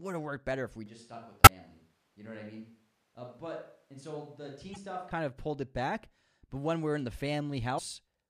have worked better if we just stuck with the family. You know what I mean? Uh, but and so the teen stuff kind of pulled it back. But when we're in the family house